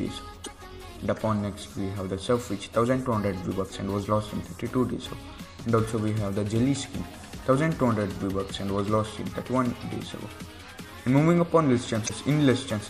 days. The pawn next we have the Surf Witch 1200 V-Bucks and was lost in 32 days. So, and also we have the jelly skin 1200 V-Bucks and was lost in 31 days ago. And moving upon list chances, in list